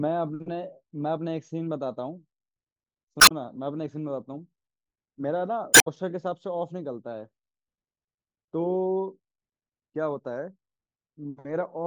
अपने मैं अपने एक सीन बताता हूँ ना मैं अपने एक सीन बताता हूँ मेरा ना रोस्टर के हिसाब से ऑफ निकलता है तो क्या होता है मेरा